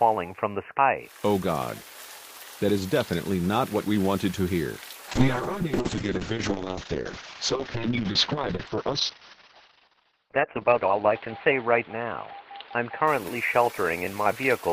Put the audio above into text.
falling from the sky. Oh god. That is definitely not what we wanted to hear. We are unable to get a visual out there, so can you describe it for us? That's about all I can say right now. I'm currently sheltering in my vehicle